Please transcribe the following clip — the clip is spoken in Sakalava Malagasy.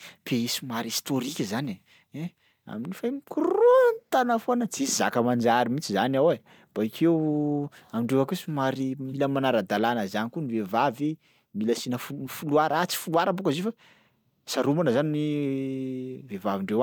pays somary historique zany e, ein amn'io feno korontana foana tsisy zaka manjary mihitsy zany ao e. Bakeo amindreo any koa somary mila manara-dalàna zany koa ny vehivavy, mila asina fol- foloara ah tsy foloara bôka zio fa saromana zany ny vehivavindreo